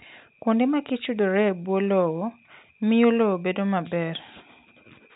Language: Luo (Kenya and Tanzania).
Kuonde ma kich yudore e bwo lowo, miyo lowo bedo maber.